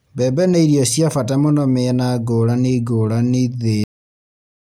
Mbembe nĩ irio cia bata mũno mĩena ngũrani ngũrani thĩ-ĩno.